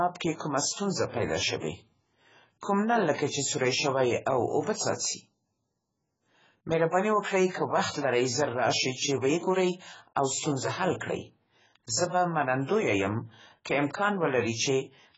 کې کومه ستونزه پیدا شوې. کوم نل لکه چې سوری شوی او اوبه څاڅي. مهرباني وکړئ که وخت لرئ، زر راشئ چې ویې ګورئ او ستونزه حل کړئ. زه به منندویه یم که امکان ولري چې